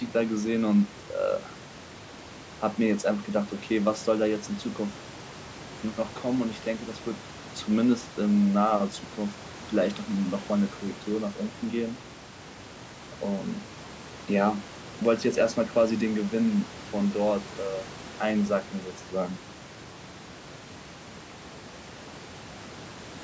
da gesehen und äh, habe mir jetzt einfach gedacht, okay, was soll da jetzt in Zukunft noch kommen? Und ich denke, das wird zumindest in naher Zukunft vielleicht noch, noch mal eine Korrektur nach unten geben. Und ja, wollte jetzt erstmal quasi den Gewinn von dort äh, einsacken sozusagen.